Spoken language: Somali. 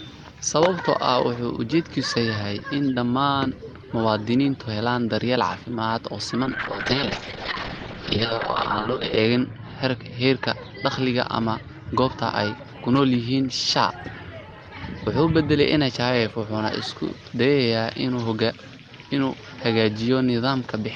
sababtoo ah wuxuu ujeedkiisu yahay in dhammaan muwaadiniinta helaan daryeel caafimaad oo siman oo tayo leh iyada oo aan loo eegayn heerka dakhliga ama goobta ay ku nool yihiin. SHA wuxuu badalay NHIF wuxuuna isku dayayaa inuu hagaajiyo nidaamka